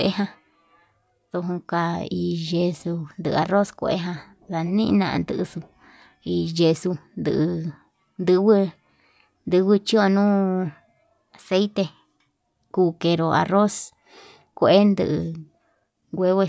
kuejan ndon ka hi yexu arroz kuejan ndanin nanduxuu iyexuu yuu yunguu ndigui chún nuu aceite, kuu kenro arroz kuen nduu huevo